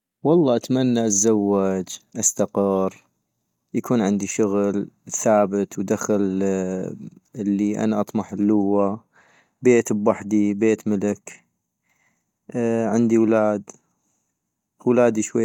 والله اتمنى تزوج استقر, يكون عندي شغل ثابت ودخل الي أنا أطمح الوا، بيت ابحدي ،بيت ملك ،عندي ولاد - ولادي شوية